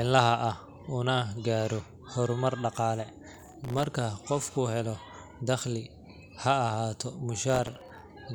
maalinlaha ah una gaaro horumar dhaqaale. Marka qofku helo dakhli, ha ahaado mushahar,